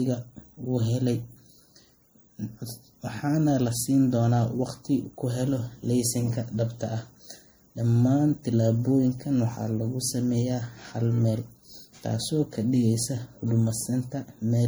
la helay, waxaana la siin doonaa waqti uu ku helo laysanka dhabta ah. Dhammaan tallaabooyinkan waxaa lagu sameeyaa hal meel, taasoo ka dhigeysa Huduma Centre meel.